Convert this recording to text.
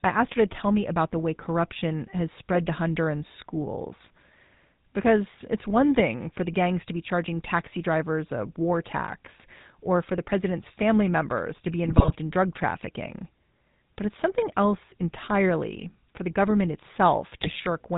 I asked her to tell me about the way corruption has spread to Honduran schools. Because it's one thing for the gangs to be charging taxi drivers a war tax, or for the president's family members to be involved in drug trafficking. But it's something else entirely for the government itself to shirk one